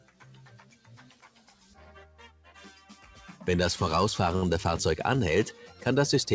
Wenn das vorausfahrende Fahrzeug anhält, kann das System